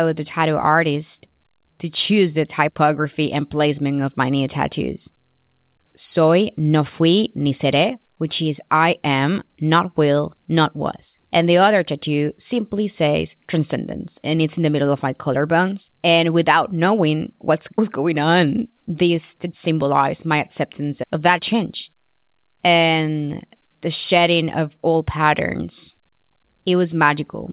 the tattoo artist to choose the typography and placement of my new tattoos. Soy, no fui, ni seré, which is I am, not will, not was. And the other tattoo simply says transcendence, and it's in the middle of my collarbones. And without knowing what's, what's going on this symbolize my acceptance of that change and the shedding of all patterns. It was magical.